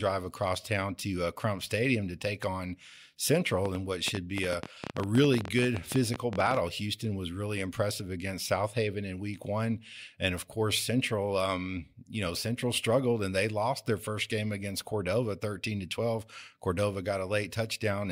drive across town to uh, Crump Stadium to take on Central in what should be a, a really good physical battle. Houston was really impressive against South Haven in week one. And of course, Central, um, you know, Central struggled and they lost their first game against Cordova 13 to 12. Cordova got a late touchdown.